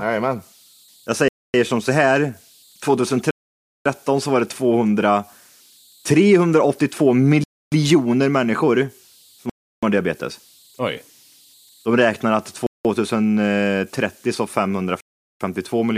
Jajamän. Jag säger som så här. 2013 så var det 200, 382 miljoner människor som har diabetes. Oj. De räknar att 2030 så 552